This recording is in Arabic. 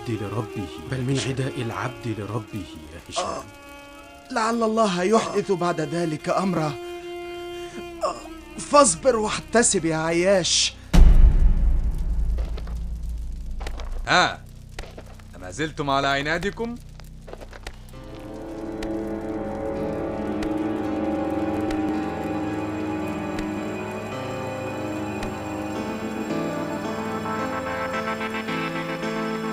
بل من عداء العبد لربه يا هشام آه، لعل الله يحدث بعد ذلك أمرا آه فاصبر واحتسب يا عياش ها أما زلتم على عنادكم؟